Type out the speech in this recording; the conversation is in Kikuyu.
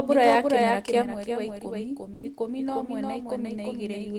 nĩguo mbura ya kĩmera kĩa mweri wa ikumi, ikumi na ũmwe na Ikumi na igĩrĩ